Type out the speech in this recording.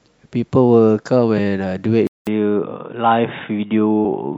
people will come and uh duet with you live video